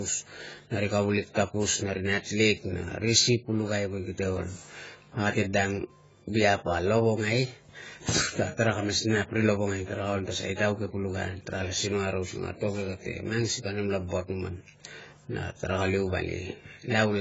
na ri kavulik tapus na ri natlik na ri si pulakai we kite ol. A kate dang behalf a lovongai ta taraka mas nap, ri lovongai, taraka ol ta suai tauke pulakai an tarala sinong aro using a to ke kate mang sikei a nem laba tuman na taraka liu vali